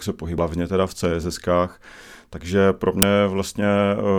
se pohybuju hlavně teda v CSS. Takže vlastně